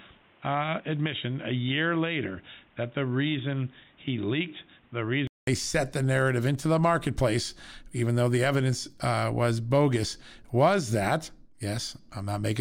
uh, admission a year later that the reason he leaked, the reason they set the narrative into the marketplace, even though the evidence uh, was bogus, was that, yes, I'm not making